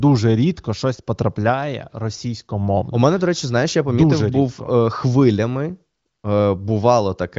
дуже рідко щось потрапляє російськомовне. У мене, до речі, знаєш, я помітив, дуже був е, хвилями. Е, бувало таке,